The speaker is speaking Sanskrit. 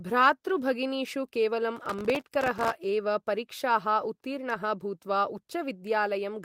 भ्रातृभगिनीषु केवलं अम्बेडकरः एव परीक्षाः उत्तीर्णः भूत्वा उच्चविद्यालयं